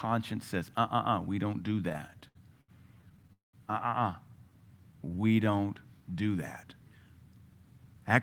conscience says, uh uh uh, we don't do that. Uh uh uh, we don't do that. Acts